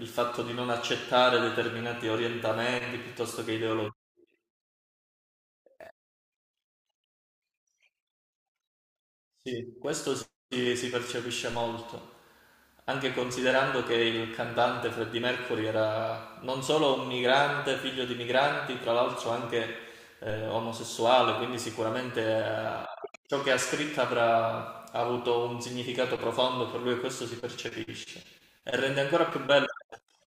il fatto di non accettare determinati orientamenti piuttosto che ideologie. Questo si, si percepisce molto, anche considerando che il cantante Freddie Mercury era non solo un migrante, figlio di migranti, tra l'altro anche eh, omosessuale, quindi sicuramente eh, ciò che ha scritto avrà ha avuto un significato profondo per lui e questo si percepisce. E rende ancora più bello.